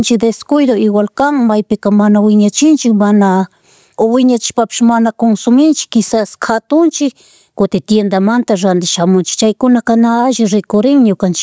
descuido igual kan maypika mana wiñachinchik, mana o wiñachishpapish mana cunsuminchik kisas katuchik kutin tiendamanta randish shamunchik chaykuna na alli rikurin ñukanchik